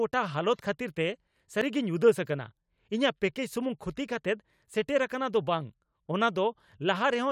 ᱜᱚᱴᱟ ᱦᱟᱞᱚᱛ ᱛᱮ ᱠᱷᱟᱹᱛᱤᱨᱛᱮ ᱥᱟᱹᱨᱤᱜᱮᱧ ᱩᱫᱟᱹᱥ ᱟᱠᱟᱱᱟ ᱾ ᱤᱧᱟᱹᱜ ᱯᱮᱠᱮᱡ ᱥᱩᱢᱩᱝ ᱠᱷᱩᱛᱤ ᱠᱟᱛᱮᱜ ᱥᱮᱴᱮᱨ ᱟᱠᱟᱱᱟ ᱫᱚ ᱵᱟᱝ, ᱚᱱᱟᱫᱚ ᱞᱟᱦᱟ ᱨᱮᱦᱚᱸ